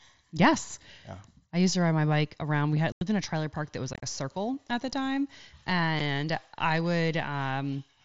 Yes. Yeah. I used to ride my bike around. We had lived in a trailer park that was like a circle at the time, and I would um,